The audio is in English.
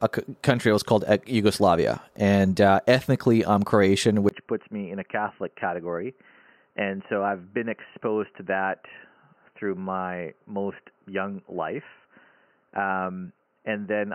a c- country that was called Yugoslavia, and uh, ethnically I'm Croatian, which puts me in a Catholic category, and so I've been exposed to that through my most young life. Um, and then